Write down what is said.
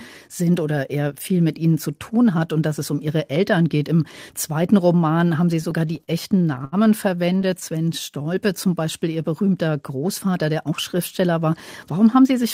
sind oder er viel mit Ihnen zu tun hat und dass es um Ihre Eltern geht. Im zweiten Roman haben Sie sogar die echten Namen verwendet. Sven Stolpe zum Beispiel, Ihr berühmter Großvater, der auch Schriftsteller war. Warum haben Sie sich